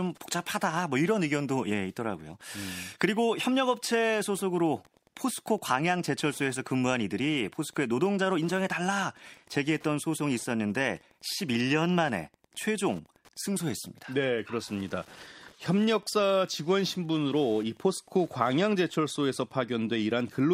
좀 복잡하다 뭐 이런 의견도 예 있더라고요. 음. 그리고 협력업체 소속으로 포스코 광양 제철소에서 근무한 이들이 포스코의 노동자로 인정해달라 제기했던 소송이 있었는데 11년 만에 최종 승소했습니다. 네, 그렇습니다. 협력사 직원 신분으로 이 포스코 광양제철소에서 파견돼 일한